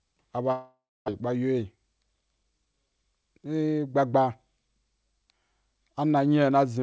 a ba ba yo’ai i gbagba a nanyi wa a na zin